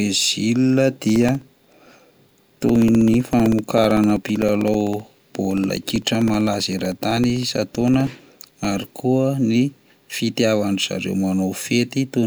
Brezila dia toy ny famokarana mpilalao baolina kitra malaza eran-tany isan-taona, ary koa ny fitiavan-ndry zareo manao fety